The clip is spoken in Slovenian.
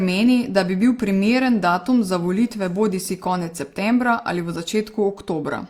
meni, da bi bil primeren datum za volitve bodisi konec septembra ali v začetku oktobra.